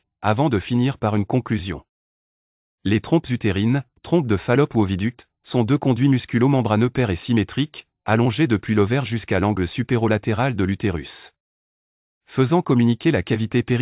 avant de finir par une conclusion. Les trompes utérines, trompes de Fallope ou oviducte, sont deux conduits musculo-membraneux et symétriques, allongés depuis l'ovaire jusqu'à l'angle supérolatéral de l'utérus. Faisant communiquer la cavité